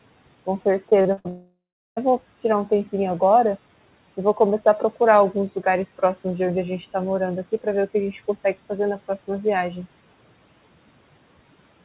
Com certeza. Vou vou tirar um tempinho agora e vou começar a procurar alguns lugares próximos de onde a gente está morando aqui para ver o que a gente consegue fazer na próxima viagem.